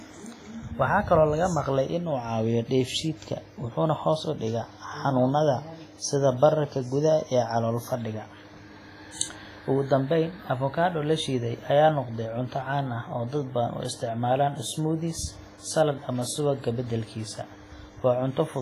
Waxaa kaloo laga maqlay in uu caawiyo dheefshiidka, wuxuuna hoos u dhigaa xanuunada sida bararka gudaha iyo calool-fadhiga. Ugu dambeyn, avocado la shiiday ayaa noqday cunto caan ah oo dad badan u isticmaalaan smoothies, salad ama subagga badalkiisa. Waa cunto